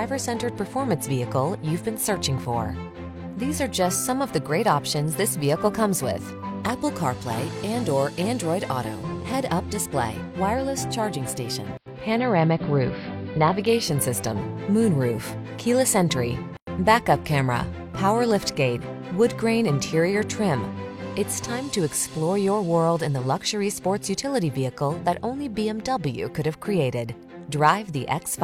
driver-centered performance vehicle you've been searching for. These are just some of the great options this vehicle comes with. Apple CarPlay and or Android Auto, head-up display, wireless charging station, panoramic roof, navigation system, moonroof, keyless entry, backup camera, power liftgate, wood grain interior trim. It's time to explore your world in the luxury sports utility vehicle that only BMW could have created. Drive the X5.